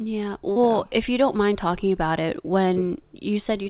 Yeah. Well, so. if you don't mind talking about it, when you said you